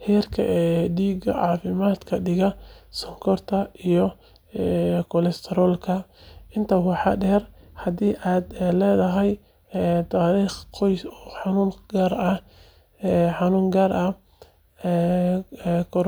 heerka dhiigga, cadaadiska dhiigga, sonkorta iyo kolestaroolka. Intaa waxaa dheer, haddii aad leedahay taariikh qoys oo xanuun gaar ah,